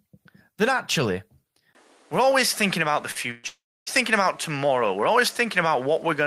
that actually, we're always thinking about the future. thinking about tomorrow. We're always thinking about what we're going to do